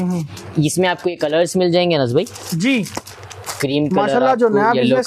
हम्म। इसमें आपको ये कलर्स मिल जाएंगे नस भाई जी क्रीम कलर जो नया बिजनेस